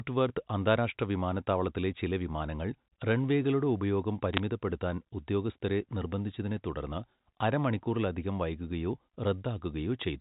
Worth അന്താരാഷ്ട്ര വിമാനത്താവളത്തിലെ ചില വിമാനങ്ങൾ റൺവേകളുടെ ഉപയോഗം പരിമിതപ്പെടുത്താൻ ഉദ്യോഗസ്ഥരെ നിർബന്ധിച്ചതിനെത്തുടർന്ന് അരമണിക്കൂറിലധികം വൈകുകയോ റദ്ദാക്കുകയോ ചെയ്തു.